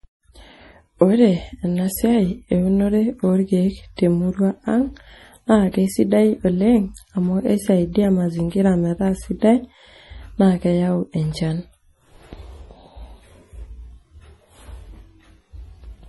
ore ena siai eunore orkeek temurua ang naa keisidai oleng amu keisaidia mazingira metaa sidai naa keyau enchan.